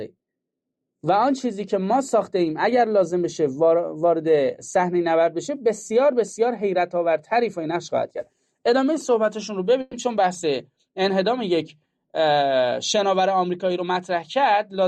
و آن چیزی که ما ساخته ایم اگر لازم بشه وارد صحنه نبرد بشه بسیار بسیار حیرت آور تعریف نقش خواهد کرد ادامه صحبتشون رو ببینیم چون بحث انهدام یک شناور آمریکایی رو مطرح کرد